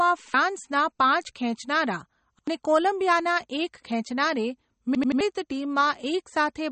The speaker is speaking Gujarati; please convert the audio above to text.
, ફ્રાન્સના પાંચ ખેંચનારા અને કોલંબિયાના એક ખેંચનારે મિશ્રિત ટીમમાં એકસાથે